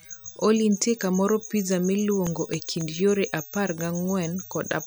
Olly nitie kamoro pizza malong e kind yore apar gang'wen kod